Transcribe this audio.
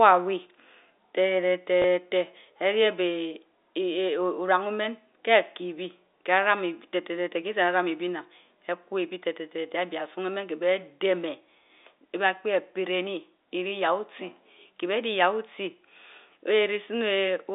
owii rereteh eyieeb eeh ii oran umen keh kiy ubii, teeh raam iii tetetete kii sii aram ibiinnan, etaweh bi te terete abia sun Imeen teen ben demer, iban kpie pereli enii, iriya otsi kah beh si ya Reh neh abra